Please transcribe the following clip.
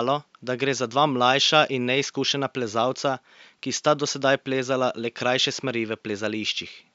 da gre za dva mlajša in neizkušena plezalca, ki sta do sedaj plezala le krajše smeri v plezališčih.